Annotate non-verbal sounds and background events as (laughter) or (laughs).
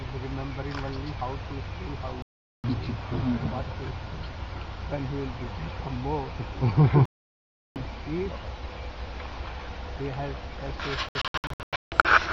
is remembering only how to do, how to what to Then he will be some more. (laughs) if he has association